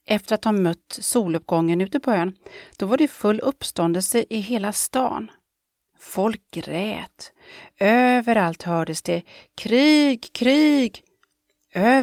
efter att ha mött soluppgången ute på ön, då var det full uppståndelse i hela stan. Folk grät. Överallt hördes det krig, krig